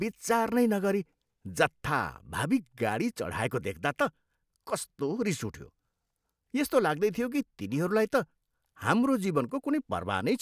विचार नै नगरी जथाभावी गाडी चढाएको देख्दा त कस्तो रिस उठ्यो। यस्तो लाग्दै थियो कि तिनीहरूलाई त हाम्रो जीवनको कुनै पर्वाह नै